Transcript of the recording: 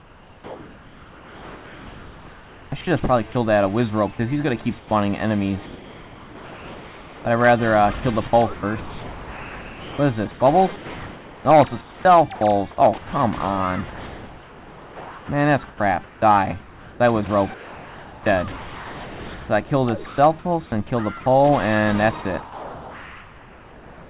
I should have probably killed that a Wizzrobe because he's gonna keep spawning enemies. But I'd rather uh, kill the Poe first. What is this, bubbles? No, oh, it's a Stalfos. Oh, come on. Man, that's crap. Die. That was rope dead. So I kill the Stalfos and kill the Poe, and that's it.